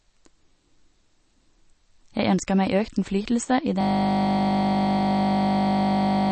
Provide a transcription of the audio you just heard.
Jeg ønsker meg økt innflytelse i